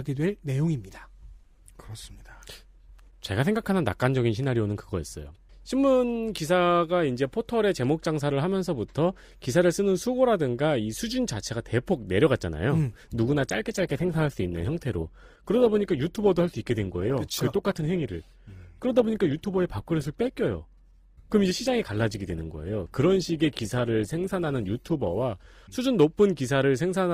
될 내용입니다. 그렇습니다. 제가 생각하는 낙관적인 시나리오는 그거였어요. 신문 기사가 이제 포털에 제목 장사를 하면서부터 기사를 쓰는 수고라든가 이 수준 자체가 대폭 내려갔잖아요. 음. 누구나 짧게 짧게 생산할 수 있는 형태로. 그러다 보니까 유튜버도 할 수 있게 된 거예요. 그 똑같은 행위를. 음. 그러다 보니까 유튜버의 밥그릇을 뺏겨요. 그럼 이제 시장이 갈라지게 되는 거예요. 그런 식의 기사를 생산하는 유튜버와 수준 높은 기사를 생산하는